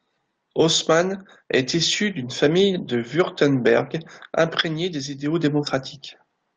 Haußmann est issu d'une famille du Wurtemberg imprégnée des idéaux démocratiques.